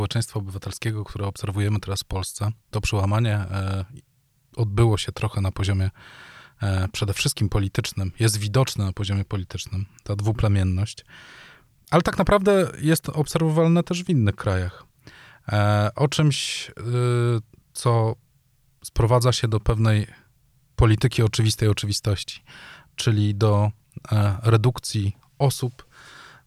społeczeństwa obywatelskiego, które obserwujemy teraz w Polsce. To przełamanie e, odbyło się trochę na poziomie e, przede wszystkim politycznym, jest widoczne na poziomie politycznym, ta dwuplemienność, ale tak naprawdę jest obserwowalne też w innych krajach. E, o czymś, e, co sprowadza się do pewnej polityki oczywistej oczywistości, czyli do e, redukcji osób,